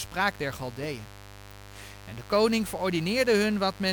spraak der Galdeeën en de koning verordineerde hun wat men